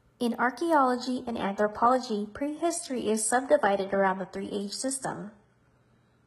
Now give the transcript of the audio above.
In archaeology and anthropology, prehistory is subdivided around the three-age system.